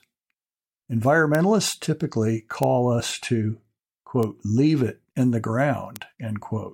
Environmentalists typically call us to, quote, leave it in the ground, end quote.